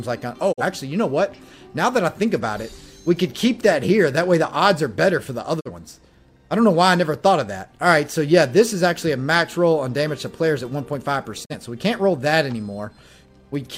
like... Oh, actually, you know what? Now that I think about it, we could keep that here. That way the odds are better for the other ones. I don't know why I never thought of that. All right, so yeah, this is actually a max roll on damage to players at 1.5%. So we can't roll that anymore. We